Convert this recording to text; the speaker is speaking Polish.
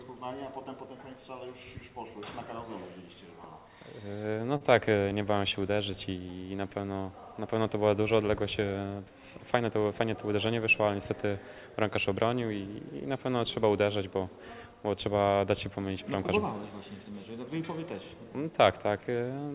rozpoznanie, a potem po ten strzał już, już poszło, już na widzieliście, że rywala. E, no tak, e, nie bałem się uderzyć i na pewno, na pewno to była duża odległość. Fajne to, fajnie to uderzenie wyszło, ale niestety bramkarz obronił i, i na pewno trzeba uderzać, bo bo trzeba dać się pomylić no, bramkarzom. Próbowałeś właśnie w tym meczu, do Wilkowi też. Mm, tak, tak. Y,